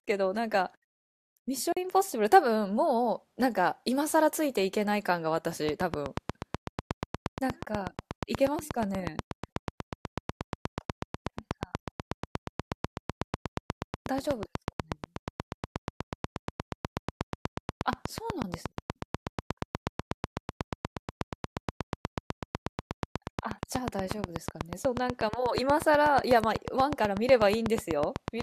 けど、なんか、ミッションインポッシブル、多分もう、なんか、今更ついていけない感が私、多分。なんか、いけますかねなんか大丈夫ですかねあ、そうなんです。あ、じゃあ大丈夫ですかね。そう、なんかもう今更、いや、まあ、ワンから見ればいいんですよ。見